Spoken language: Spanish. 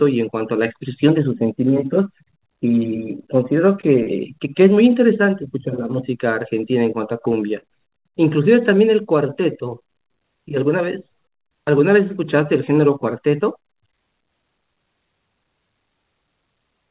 y en cuanto a la expresión de sus sentimientos. Y considero que, que, que es muy interesante escuchar la música argentina en cuanto a cumbia. Inclusive también el cuarteto. ¿Y alguna vez, alguna vez escuchaste el género cuarteto?